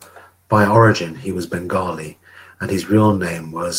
By origine he was bengali and his real name was